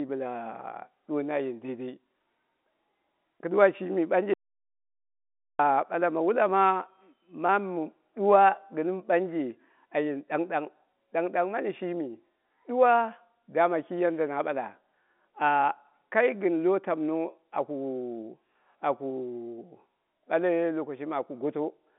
bɨla ɗuwoni a ɗeidei. Kɨduwa shimi ɓanje ɓala ma wula ma mamu ɗuwa gɨn mɨ ɓanje ayen ɗang ɗang, ɓang ɓang mani kɨshin mi ɗuwa, daman ki yanda na ɓala ah kai gɨn lotamno aku ɓale lokoshi mɨ aku goto